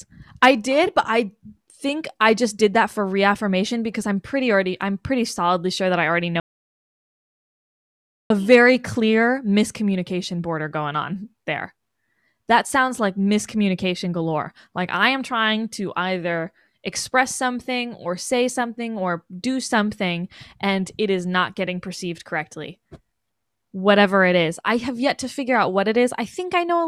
I did, but I think I just did that for reaffirmation because I'm pretty already I'm pretty solidly sure that I already know a very clear miscommunication border going on there. That sounds like miscommunication galore. Like I am trying to either express something or say something or do something and it is not getting perceived correctly whatever it is. I have yet to figure out what it is. I think I know a